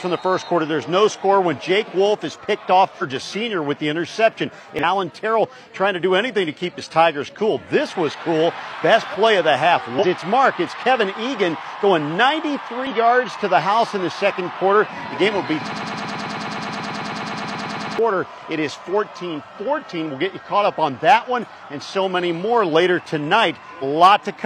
from the first quarter. There's no score when Jake Wolf is picked off Burge, a senior with the interception. Alan Terrell trying to do anything to keep his Tigers cool. This was cool. Best play of the half, Wolf. its mark. It's Kevin Egan going 93 yards to the house in the second quarter. The game will be tied quarter, it is 14 14. We'll get you caught up on that one and so many more later tonight lot to